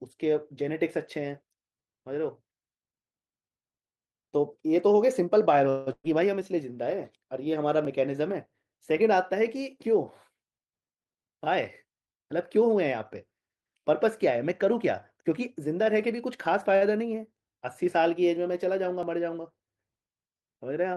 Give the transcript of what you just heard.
उसके जेनेटिक्स अच्छे हैं समझ लो तो ये तो हो गए सिंपल बायोलॉजी की भाई हम इसलिए जिंदा है और ये हमारा मैकेनिज्म है सेकंड आता है कि क्यों हाय मतलब क्यों हुए हैं यहाँ पे पर्पस क्या है मैं करूँ क्या क्योंकि जिंदा रह के भी कुछ खास फायदा नहीं है अस्सी साल की एज में मैं चला जाऊंगा मर जाऊंगा समझ रहे हैं